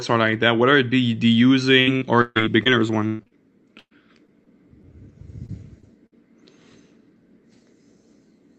are like that, whether it be the using or the beginner's one.